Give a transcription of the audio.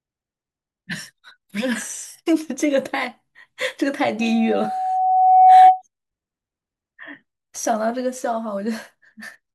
不是，这个太这个太地狱了。想到这个笑话，我就